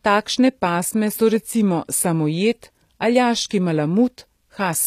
Takšne pasme so recimo samojed, aljaški malamut, haski.